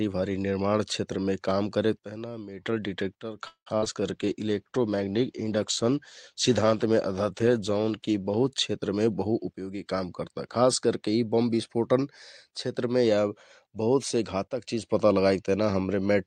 भारि निर्माणके क्षेत्रमे काम करेक तहनि मेटलडिटेक्टर इलेक्ट्रोम्यागनिटिक इन्डकसन सिद्दान्तमे आधारित हे । जौनकि बहुत क्षेत्रमे बहु उपयोगि काम करता । खास करके यि बम बिस्फोटन क्षेत्रमे या बहुत से धातक चिज पता लगाइक तहना हमरे